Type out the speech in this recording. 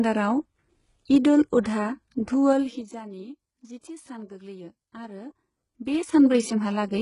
केलेन्डारआव, ईद अल अधा धु अल हिज्जानि जिथि सान गोग्लैयो आरो बे सानब्रैसिमहालागै